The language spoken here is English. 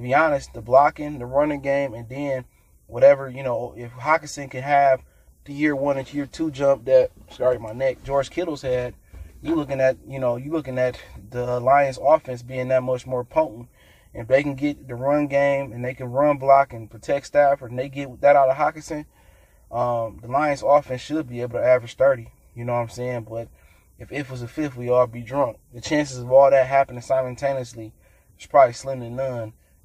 be honest, the blocking, the running game, and then whatever you know, if Hockenson can have the year one and year two jump that sorry my neck George Kittle's had, you looking at you know you looking at the Lions offense being that much more potent. If they can get the run game and they can run block and protect Stafford and they get that out of Hockenson, um, the Lions offense should be able to average 30. You know what I'm saying? But if it was a fifth, we all be drunk. The chances of all that happening simultaneously is probably slim to none.